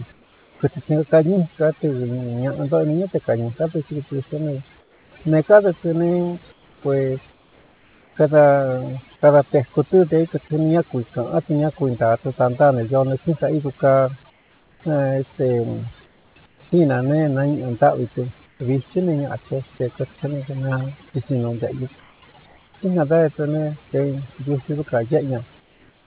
kɨtɨ tsin kañɨ́ká tɨ ñāꞌa nto énɨ ñáte kañīká tɨ tɨ kɨtɨ sé ne ne káde tɨ ne pues kada kada tēkū tɨ́ dēé kɨtɨ sani ñá kui kāꞌán tɨ ñá kuintaa tɨ tantáa ne ñoo ne tsín kaꞌ í du ka éste tíin nā ne nañiꞌa ntáꞌvi tɨ vīthí ne ñaꞌchin é ste kɨte sa ne naa ndixin nu nteꞌyú tɨ tsín jaꞌntáde tɨ ne dé ntiusi dúka ñéꞌe ña